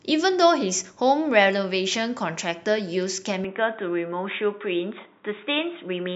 even though his home renovation contractor use chemical to remove shoe prints the stains remained